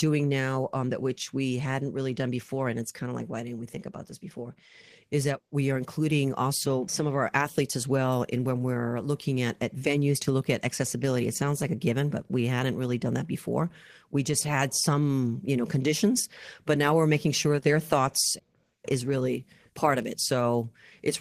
doing now, um, that which we hadn't really done before, and it's kind of like, why didn't we think about this before? Is that we are including also some of our athletes as well in when we're looking at at venues to look at accessibility. It sounds like a given, but we hadn't really done that before. We just had some, you know, conditions, but now we're making sure their thoughts is really part of it. So it's